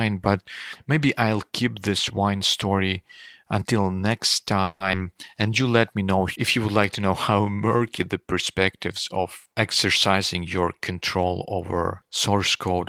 but maybe I'll keep this wine story until next time, and you let me know if you would like to know how murky the perspectives of exercising your control over source code